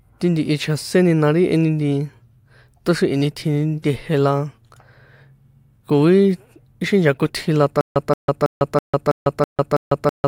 Ti ntihi chjaséni, na ri e ni nti ṭoxríhi̱ni tji̱ni nte̱je̱, la ko ri xi ncha̱kotjin na